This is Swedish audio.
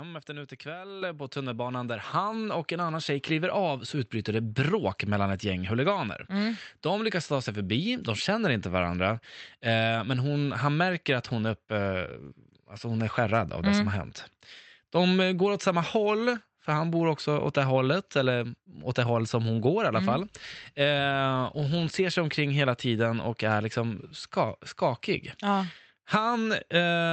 hem efter en utekväll på tunnelbanan där han och en annan tjej kliver av, så utbryter det bråk mellan ett gäng huliganer. Mm. De lyckas ta sig förbi, de känner inte varandra, eh, men hon, han märker att hon är uppe, eh, alltså hon är skärrad av det som har hänt. De eh, går åt samma håll, för han bor också åt det hållet, eller åt det håll som hon går i alla mm. fall. Eh, och hon ser sig omkring hela tiden och är liksom ska, skakig. Ja. Han eh,